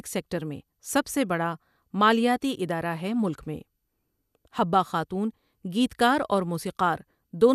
Sector میں سب سے بڑا مالیاتی ادارہ ہے ملک میں. حبہ خاتون گیت کار اور موسیقار دونوں